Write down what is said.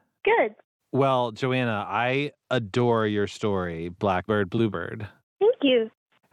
Good. Well, Joanna, I adore your story, Blackbird Bluebird. Thank you.